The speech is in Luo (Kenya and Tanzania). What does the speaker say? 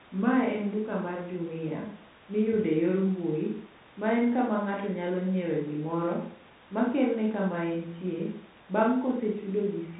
Mae en duka mar jumuia miyude yor mbui. Ma en kama ng'ato nyalo nyiewe gimoro makelne kama entie bang' kosechudo gi